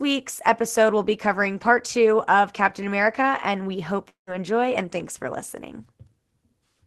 week's episode will be covering part two of Captain America, and we hope enjoy, and thanks for listening.